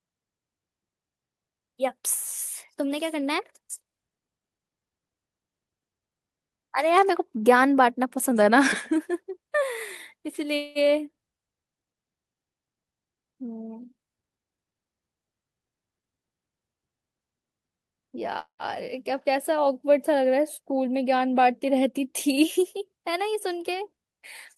यप्स तुमने क्या करना है अरे यार मेरे को ज्ञान बांटना पसंद है ना इसलिए हम्म, यार क्या कैसा ऑकवर्ड सा लग रहा है स्कूल में ज्ञान बांटती रहती थी है ना ये सुन के